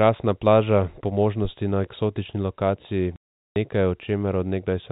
Prekrasna plaža, po možnosti na eksotični lokaciji, nekaj, o čemer od nekdaj